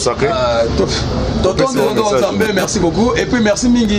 sacré totondondo nzambe merci beaucoup et puis merci mingi